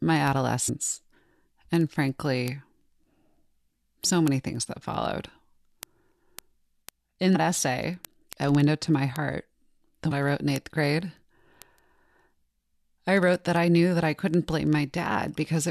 my adolescence, and frankly, so many things that followed. In essay, A Window to My Heart, the I wrote in eighth grade, I wrote that I knew that I couldn't blame my dad because it